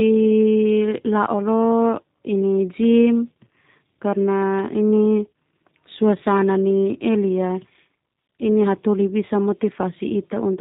lao leo gym karna suasana ini hataholi motivasi ita